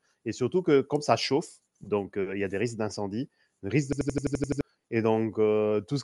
Et surtout que comme ça chauffe, donc euh, il y a des risques d'incendie, des risques de et donc euh, tout ce